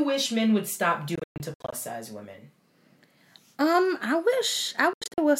wish men would stop doing to plus size women? Um, I wish I wish they would